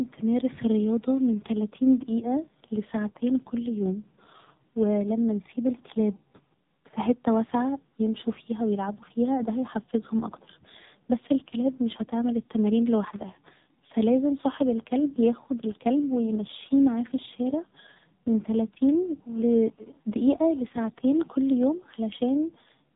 تمارس رياضة من تلاتين دقيقة لساعتين كل يوم و لما نسيب الكلاب في حتة واسعة يمشوا فيها و يلعبوا فيها ده هيحفزهم اكتر بس الكلاب مش هتعمل التمارين لوحدها فلازم صاحب الكلب ياخد الكلب و يمشيه معاه في الشارع من تلاتين دقيقة لساعتين كل يوم علشان